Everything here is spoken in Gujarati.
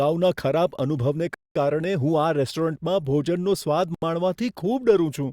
અગાઉના ખરાબ અનુભવને કારણે હું આ રેસ્ટોરન્ટમાં ભોજનનો સ્વાદ માણવાથી ખૂબ ડરું છું.